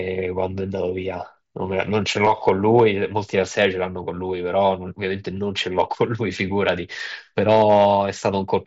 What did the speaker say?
quando è andato via. Non, me- non ce l'ho con lui, molti avversari ce l'hanno con lui, però non- ovviamente non ce l'ho con lui, figurati. Però è stato un colpo